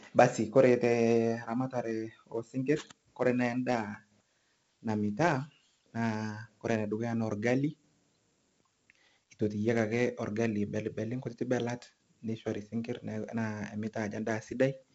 Basi kore teramatare oosinkirr, kore naa endaa namitaa naa ore enedukuya naa olgali. Eitotieki ake olgali, ebelibeli nkutiti belat neishori sinkirr naa emitaa ajo endaa sidai.